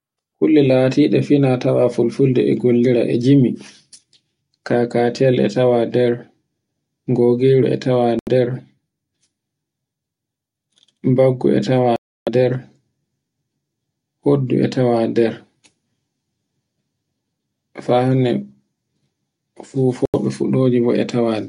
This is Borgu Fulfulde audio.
Kulla latiɗe fina tawa fulfulde e gollira na e jimi, Kakatel e tawa nder, gogirre e tawa nder, baggu e tawa nder, hoddu e tawa nder, fa hande fufuje fuɗobe bo e tawa